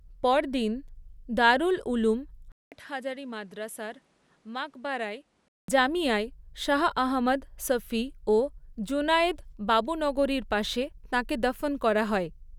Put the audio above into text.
পরদিন, দারুল উলুম, হাটহাজারী মাদ্রাসার মাকবারায় জামিয়ায় শাহ আহমদ শফী ও জুনায়েদ বাবুনগরীর পাশে তাঁকে দাফন করা হয়।